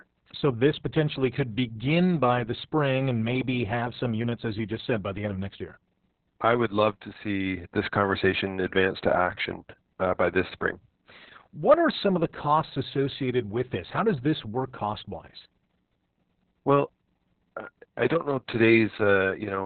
So this potentially could begin by the spring and maybe have some units as you just said by the end of next year. I would love to see this conversation advance to action uh, by this spring. What are some of the costs associated with this? How does this work cost wise? Well, I don't know today's uh, you know